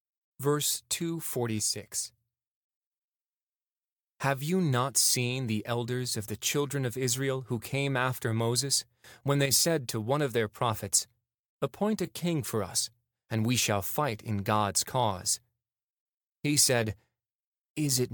Verse 246. Have you not seen the elders of the children of Israel who came after Moses, when they said to one of their prophets, Appoint a king for us, and we shall fight in God's cause? He said, Is it